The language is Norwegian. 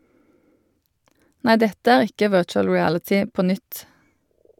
Nei, dette er ikke virtual reality på nytt.